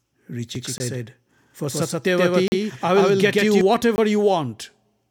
Richik said, For Satyavati, I will get you whatever you want.